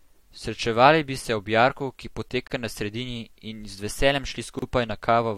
Srečevali bi se ob jarku, ki poteka na sredini, in z veseljem šli skupaj na kavo